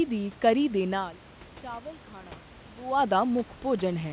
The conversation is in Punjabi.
ਦੀ ਕਰੀ ਦੇ ਨਾਲ ਚਾਵਲ ਖਾਣਾ ਗੋਆ ਦਾ ਮੁੱਖ ਭੋਜਨ ਹੈ।